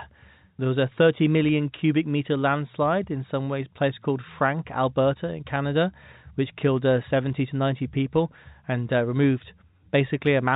There was a 30 million cubic meter landslide in some ways place called Frank, Alberta, in Canada, which killed uh, 70 to 90 people and uh, removed basically a